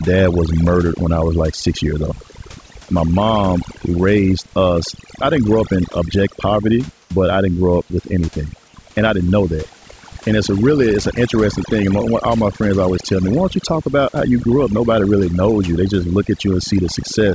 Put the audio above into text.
dad was murdered when I was like six years old. My mom raised us I didn't grow up in abject poverty, but I didn't grow up with anything, and I didn't know that. And it's a really it's an interesting thing. And my, all my friends always tell me, "Why don't you talk about how you grew up? Nobody really knows you. They just look at you and see the success."